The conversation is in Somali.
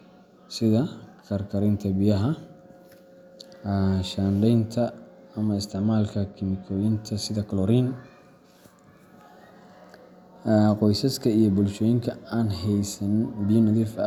sida karkarinta biyaha, shaandhaynta, ama isticmaalka kiimikooyinka sida chlorine. Qoysaska iyo bulshooyinka aan haysan biyo nadiif